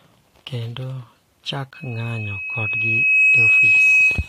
Kendo chak ng�anjo kodgi e ofis.